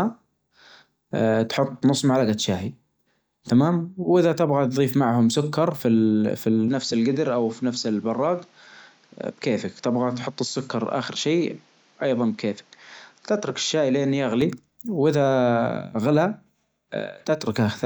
تحط نص معلجة شاهي تمام واذا تبغى تظيف معهم سكر في في نفس القدر او في نفس البراد بكيفك تبغى تحط السكر اخر شي ايظا بكيفك تترك الشاي لين يغلي واذا غلا تتركه خلال